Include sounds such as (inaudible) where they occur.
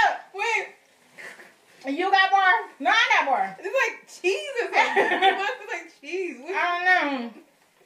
up. Wait. You got more? No, I got more. It's like cheese is like, it's like cheese. What I don't know. (laughs)